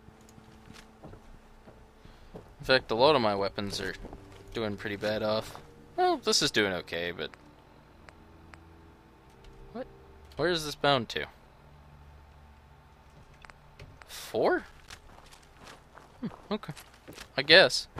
fact, a lot of my weapons are doing pretty bad off. Well, this is doing okay, but... What? Where is this bound to? Four? Hmm, okay. I guess.